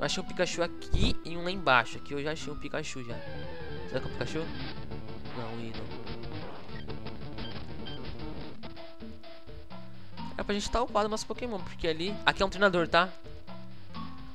achei um Pikachu aqui e um lá embaixo. Aqui eu já achei um Pikachu já. Será que é um Pikachu? Não, Ino. É pra gente estar tá upado nosso Pokémon, porque ali... Aqui é um treinador, tá?